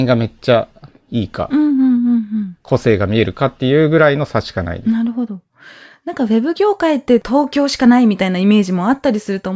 ンがめっちゃいいか、個性が見えるかっていうぐらいの差しかないです。なるほど。なんかウェブ業界って東京しかないみたいなイメージもあったりすると